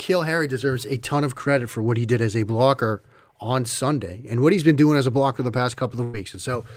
N'Keal Harry deserves a ton of credit for what he did as a blocker on Sunday and what he's been doing as a blocker the past couple of weeks. And so